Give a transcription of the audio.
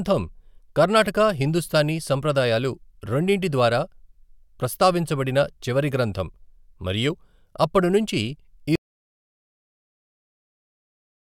గ్రంథం కర్ణాటక, హిందుస్తానీ సంప్రదాయాలు రెండింటి ద్వారా ప్రస్తావించబడిన చివరి గ్రంథం మరియు అప్పడినుంచి ఈ తరచుగా